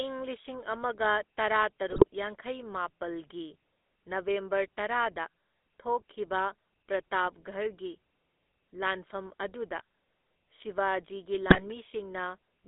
ꯏꯪ ꯂꯤꯁꯤꯡ ꯑꯃꯒ ꯇꯔꯥꯇꯔꯨꯛ ꯌꯥꯡꯈꯩ ꯃꯥꯄꯜꯒꯤ ꯅꯕꯦꯝꯕꯔ ꯇꯔꯥꯗ ꯊꯣꯛꯈꯤꯕ ꯄ꯭ꯔꯇꯥꯞꯒꯔꯒꯤ ꯂꯥꯟꯐꯝ ꯑꯗꯨꯗ ꯁꯤꯕꯥꯖꯤꯒꯤ ꯂꯥꯟꯃꯤꯁꯤꯡꯅ